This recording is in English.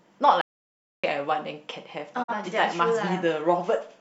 not say I want then can have one is like must be the Robert